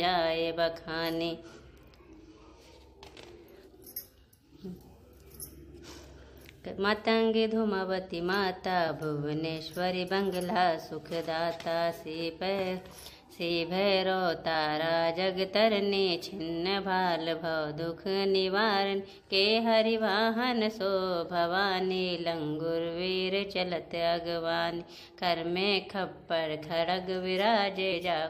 जाए बखानी मातंगी धूमवती माता भुवनेश्वरी बंगला सुखदाता से पै से भैरो तारा जगतर छिन्न भाल भव दुख निवारण के हरि वाहन सो भवानी लंगुर वीर चलत अगवान कर में खप्पर खड़ग विराजे जाको